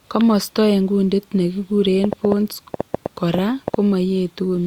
Komosto eng' kundit nekikureen pons kora komoyeetu